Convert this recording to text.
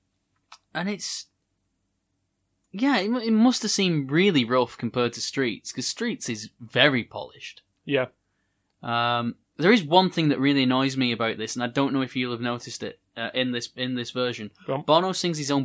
and it's yeah, it, it must have seemed really rough compared to Streets because Streets is very polished. Yeah. Um, there is one thing that really annoys me about this, and I don't know if you'll have noticed it uh, in this in this version. Bono sings his own